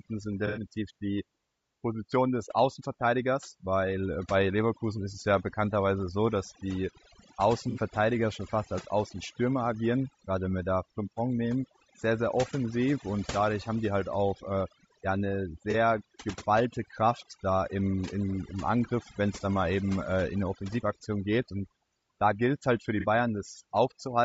sind definitiv die Position des Außenverteidigers, weil äh, bei Leverkusen ist es ja bekannterweise so, dass die Außenverteidiger schon fast als Außenstürmer agieren, gerade wenn wir da Frimpong nehmen, sehr, sehr offensiv und dadurch haben die halt auch äh, ja eine sehr geballte Kraft da im, im, im Angriff, wenn es dann mal eben äh, in eine Offensivaktion geht und da gilt es halt für die Bayern, das aufzuhalten